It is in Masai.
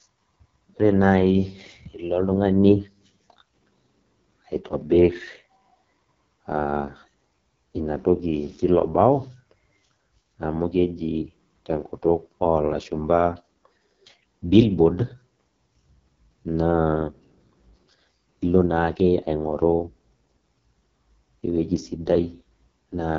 Ore nai enilo oltungani aitobir aa inatoki tilo bao amu keji tenkutuk olashumba billboard na ilo naake aingoru ewoi sidai